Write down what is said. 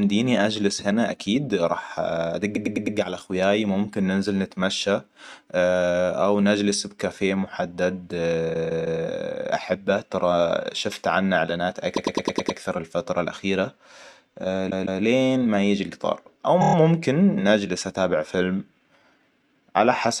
يمديني أجلس هنا اكيد راح ادق على اخوياي ممكن ننزل نتمشى. أو نجلس بكافيه محدد أحبه ترى شفت عنه إعلانات أكثر الفترة الاخيرة. لين ما يجي القطار أو ممكن نجلس اتابع فيلم على حسب